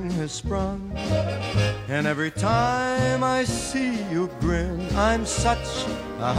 has sprung. And every time I see you grin, I'm such a